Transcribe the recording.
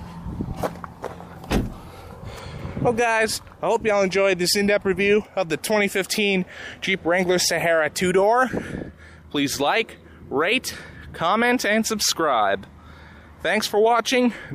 Well guys, I hope y'all enjoyed this in-depth review of the 2015 Jeep Wrangler Sahara 2-door. Please like, rate, comment, and subscribe. Thanks for watching,